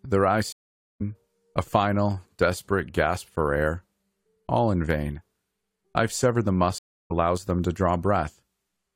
Their eyes open, a final, desperate gasp for air. All in vain. I've severed the muscle allows them to draw breath.